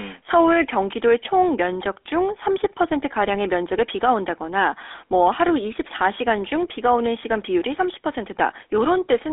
서울 경기도의 총 면적 중 30% 가량의 면적에 비가 온다거나 뭐 하루 24시간 중 비가 오는 시간 비율이 30%다. 요런 뜻은